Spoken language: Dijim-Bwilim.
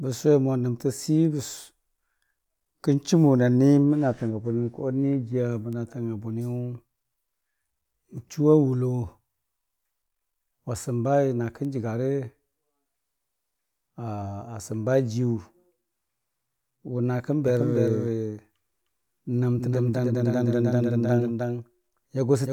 bən sʊwe mo nəmta siiyu kən chumʊwʊ na nimənatanga bʊwyʊ anijiiya mənatang a bʊwiyʊ nchuwa wula wasəmbai na kə jəgare aasəmbai ajiiyu wʊ naki n'berərə nəmtə dən dang dəng ya gʊsati